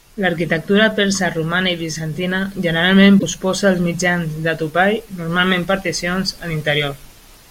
L'arquitectura persa, romana i bizantina generalment posposa els mitjans de topall, normalment particions, a l'interior.